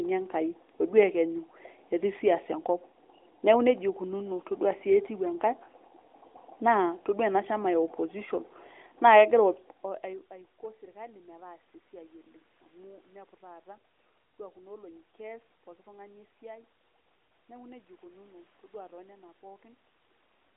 Enkai ore ekenyu etii siasa enkop, neeku nejia eikununo todua sii etiu enkae naa todua ena shama e opposition egira aiko sirkali metaasa esiai oleng' amu inepu taata todua kuna olongi kees poki tungani esiai, neeku nejia eikununo todua too nena pookin